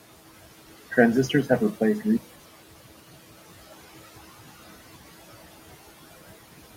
Transistors have replaced relays in many scopes of application since their invention.